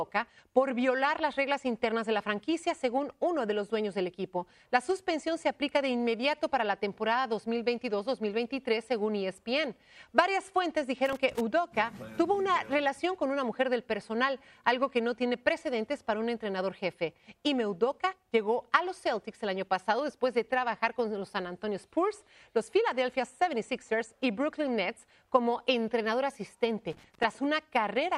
Udoka, por violar las reglas internas de la franquicia, según uno de los dueños del equipo. La suspensión se aplica de inmediato para la temporada 2022-2023, según ESPN. Varias fuentes dijeron que Udoka tuvo una relación con una mujer del personal, algo que no tiene precedentes para un entrenador jefe. Ime Udoka llegó a los Celtics el año pasado después de trabajar con los San Antonio Spurs, los Philadelphia 76ers y Brooklyn Nets como entrenador asistente tras una carrera